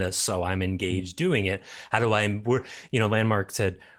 this so I'm engaged mm-hmm. doing it? How do I? We're you know, Landmark said